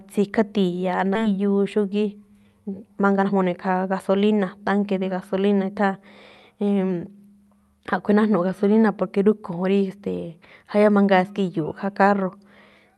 natsikhá ti̱ya̱aꞌ, nawíyuu xúgíí. Mangaa najmuu ne̱ khaa gasolina, tanque de gasolina, i̱tha̱án. E̱en, a̱ꞌkhue̱n najno̱ꞌ gasolina, porque rúꞌkho̱ juun rí, e̱ste̱e̱, jayá mangaa ski̱yu̱u̱ꞌ khaa carro.